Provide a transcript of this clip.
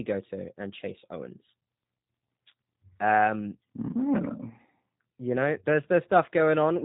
Goto, and Chase Owens. Um, wow. Hmm. You know, there's there's stuff going on.